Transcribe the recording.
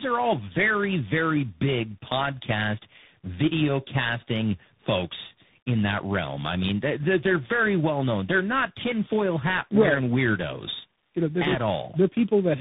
are all very, very big podcast video casting folks in that realm. I mean, they're, they're very well known. They're not tinfoil hat wearing weirdos. You know, they're, at all. They're people that